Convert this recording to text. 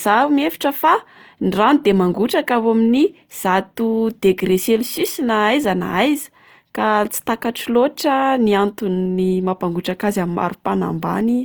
zah mihevitra fa ny rano de mangotraka ao amin'ny zato degré celcius na aiza na aiza, ka tsy takatro loatra ny antony mampangotraka azy amin'ny maripana ambany